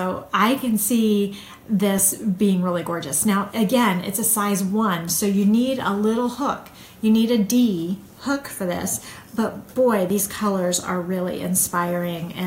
I can see this being really gorgeous. Now, again, it's a size one, so you need a little hook. You need a D hook for this. But boy, these colors are really inspiring